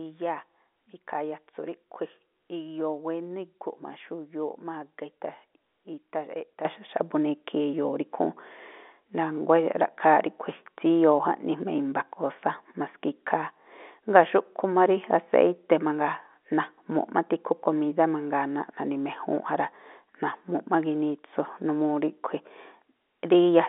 ma̱tha̱xíyáa̱, ikhaa yatsu̱ ríꞌkhui̱ iyoo, wénú igu̱ꞌ jma̱a xuyuuꞌ má a̱ga itha, itha, eꞌthá xa̱bu̱ nekhi̱i̱ e̱yo̱o̱ rí ikhúún. Na̱nguá, ra̱ꞌkhááꞌ ríꞌkhui̱. tsíyoo áꞌni jma̱a i̱mba̱ kósá, maske ikhaa. Jngáa̱ xúꞌkhui̱ má rí aséi̱te̱ mangaa. najmu̱ꞌ má tikhu komídá mangaa, náa̱ꞌ na̱ni̱méjún ja rá, najmu̱ꞌ má ginitsu numuu ríꞌkhui̱, rí